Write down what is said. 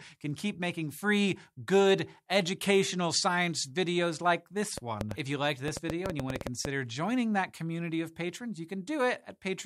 can keep making free, good, educational science videos like this one. If you liked this video and you want to consider joining that community of patrons, you can do it at